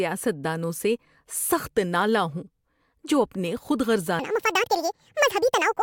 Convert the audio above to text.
سیاست دانوں سے سخت نالاں ہوں جو اپنے خود غرضانہ مفادات کے لیے مذہبی تناؤ کو